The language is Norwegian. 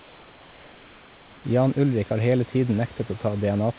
Jan Ullrich har hele tiden nektet å ta